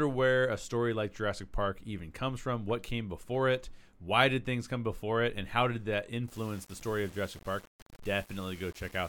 where a story like Jurassic Park even comes from, what came before it, why did things come before it, and how did that influence the story of Jurassic Park? Definitely go check out